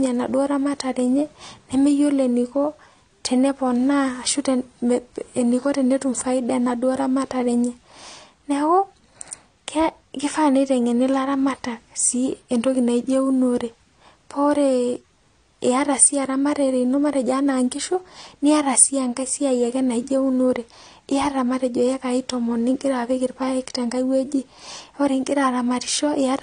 enaduo ramatare enye nemeyiolo eneiko teneponaa ashuu eneiko tenetup faida enaduo ramatare enye neeku keifaa neitengeni ilaramatak sii entoki najii eunore paa oree iyata sii eramatare ino matejo anaa inkiishu niata sii enkai sia ake naijo eunore iata matejo iekai tomoon ningirra apik ilpaek tenkai iwoji matejo imgiraaramatisho iata